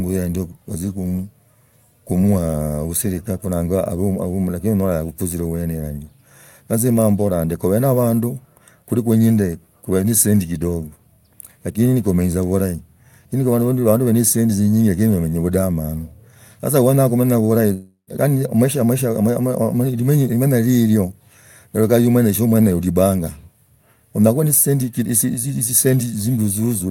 ila ndi basie kumsha usirika kunangwa abe mulamu lakini amala akuzila bwene ila ndio ma nzi emala mbola ndi omanye abandu bali ne tzisendi kidogo lakini nikomanyere tsa bulahi lakini kuli nende abandu bandi bali ne tsisendi tsinyinji lakini bamengere budamu sasa abwani hao khumala khubola limenya lilio yibika shio mwana weibanga onyala khuba ni tsisendi singa zuzu